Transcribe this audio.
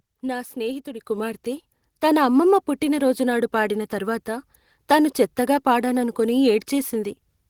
నా స్నేహితుడి కుమార్తె, తన అమ్మమ్మ పుట్టినరోజు నాడు పాడిన తర్వాత, తాను చెత్తగా పాడాననుకుని ఏడ్చేసింది.